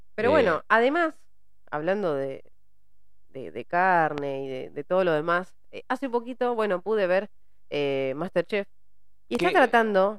Pero eh, bueno, además, hablando de, de, carne y de, de, todo lo demás, hace poquito, bueno, pude ver Masterchef y está tratando